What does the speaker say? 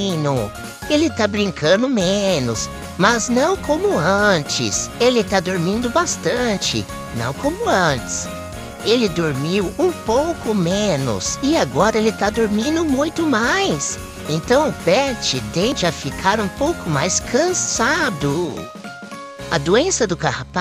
ele está brincando menos, mas não como antes. Ele está dormindo bastante, não como antes. Ele dormiu um pouco menos e agora ele tá dormindo muito mais. Então o pet tende a ficar um pouco mais cansado. A doença do carrapato